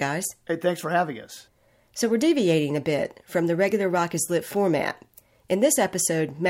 guys. Hey, thanks for having us. So, we're deviating a bit from the regular Rock is Lit format. In this episode,